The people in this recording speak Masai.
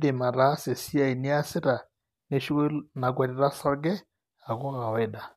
ataasa esiai niasita neshuko ina kwetata osarge aaku kawaida